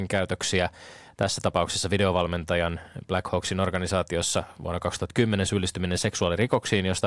väärinkäytöksiä, tässä tapauksessa videovalmentajan Black Hawksin organisaatiossa vuonna 2010 syyllistyminen seksuaalirikoksiin, josta